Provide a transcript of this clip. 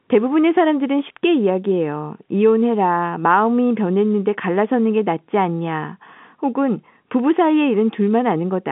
대부분의 사람들은 쉽게 이야기해요. 이혼해라. 마음이 변했는데 갈라서는 게 낫지 않냐. 혹은 부부 사이의 일은 둘만 아는